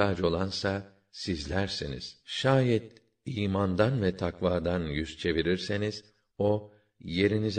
olansa sizlersiniz. Şayet imandan ve takvadan yüz çevirirseniz o yerinize